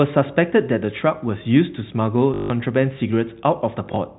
was suspected that the truck was used to smuggle contraband cigarettes out of the port